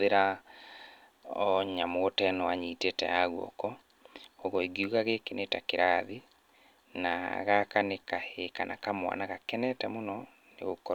o nyamũ ota ĩno anyitĩte ya guoko. Kuoguo ingiuga gĩkĩ nĩ ta kĩrathi, na gaka nĩ kahĩĩ kana kamwana gakenete mũno nĩgũkorwo